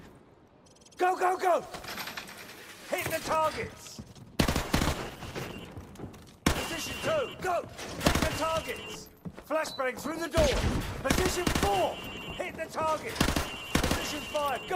go, go! Hit the targets! Position two, go! Hit the targets! Flashbang through the door! Position four, hit the target! Position five,